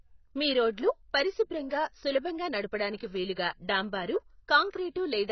మీ రోడ్లు పరిశుభ్రంగా, సులభంగా నడపడానికి వీలుగా డాంబరు, కాంక్రీటు లేదా